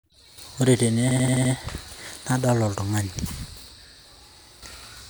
Ore tene nadol oltungani,